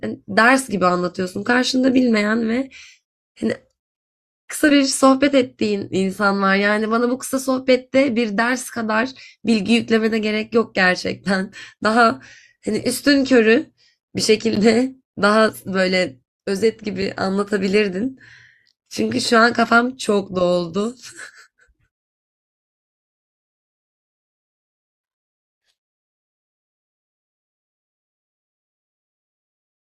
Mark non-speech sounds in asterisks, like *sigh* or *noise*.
hani, ders gibi anlatıyorsun. Karşında bilmeyen ve hani kısa bir sohbet ettiğin insan var. Yani bana bu kısa sohbette bir ders kadar bilgi yüklemene gerek yok gerçekten. *laughs* Daha hani üstünkörü bir şekilde daha böyle özet gibi anlatabilirdin. Çünkü şu an kafam çok doldu. *laughs*